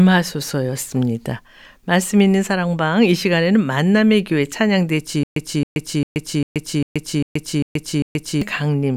이마소서였습니다. 말씀 있는 사랑방 이 시간에는 만남의 교회 찬양대 강림